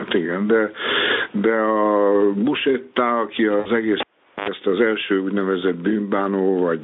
hát igen, de de a Busetta, aki az egészet elkezdte, az első úgynevezett bűnbánó, vagy,